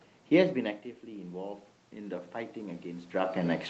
he has been actively involved in the fight against drugs and